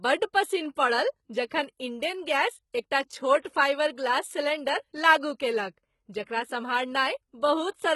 बड्ड पसिन्न पड़ल जखन इंडेन गैस एकटा छोट फाइबर ग्लास सिलेंडर लागू कएलक जकरा सम्हारनाय बहुत